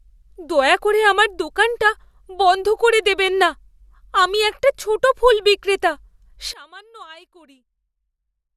দয়া করে আমার দোকানটা বন্ধ করে দেবেন না। আমি একটা ছোট ফুল বিক্রেতা,